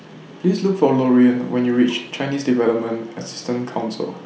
Please Look For Lorean when YOU REACH Chinese Development Assistance Council